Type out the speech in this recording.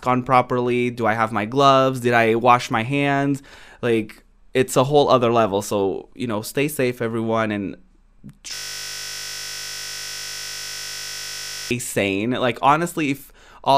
on properly do i have my gloves did i wash my hands like it's a whole other level so you know stay safe everyone and try sane like honestly if all